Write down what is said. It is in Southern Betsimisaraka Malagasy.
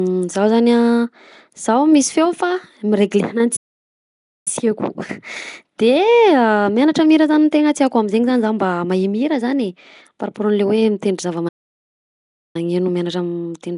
zaho zany a zaho misy feo fa miregle ananjy sy aiko de mianatra mihira zany tena tiàko amizegny zany zah mba mahay mihira zany e par raport aminy le hoe mitendry zavamagneno mianatra mitendry